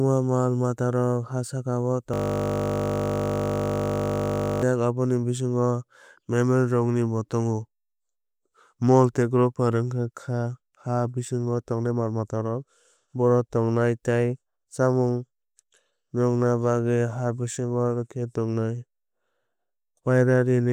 mal matarok ha sakao swlaijak aboni bisingo mammals rok ni bo tongo. Moles tei gophers wngkha khe haa bisingo tongnai mal matarok bohrok tongthai tei chamung narwkna bagwi haa bisingo khe tongnai. Prairie ni